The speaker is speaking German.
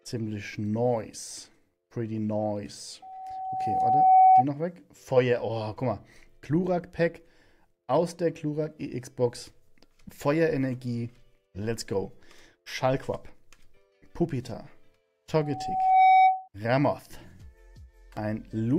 ziemlich nice. Pretty nice. Okay, warte. Die noch weg. Feuer. Oh, guck mal. Klurak-Pack aus der Klurak EX-Box. Feuerenergie. Let's go. Schalquab. Pupita. Togetic. Ramoth. Ein